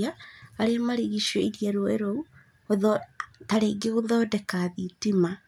arĩa marigicĩirie rũĩ rũu tarĩngĩ gũthondeka thitima